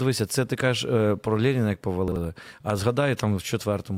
подивися, це ти кажеш е, про Леніна, як повалили, а згадай там в четвертому